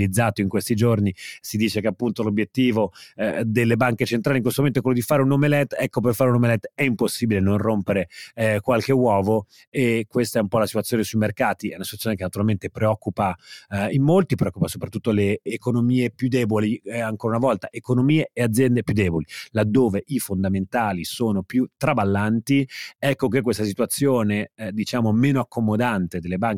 utilizzato in questi giorni, si dice che appunto l'obiettivo eh, delle banche centrali in questo momento è quello di fare un omelette Ecco, per fare un omelette è impossibile non rompere eh, qualche uovo e questa è un po' la situazione sui mercati, è una situazione che naturalmente preoccupa eh, in molti, preoccupa soprattutto le economie più deboli, eh, ancora una volta, economie e aziende più deboli, laddove i fondamentali sono più traballanti, ecco che questa situazione, eh, diciamo, meno accomodante delle banche